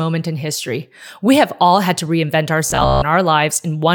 moment in history. We have all had to reinvent ourselves and our lives in one